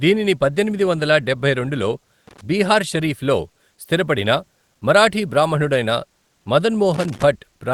దీనిని పద్దెనిమిది వందల డబ్బై రెండులో బీహార్ షరీఫ్లో స్థిరపడిన మరాఠీ బ్రాహ్మణుడైన మదన్ మోహన్ భట్